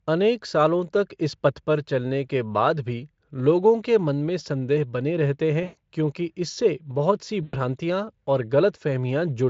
अनेक सालों तक इस पथ पर चलने के बाद भी लोगों के मन में संदेह बने रहते हैं क्योंकि इससे बहुत सी भ्रांतियां और गलतफ़हमियां जुड़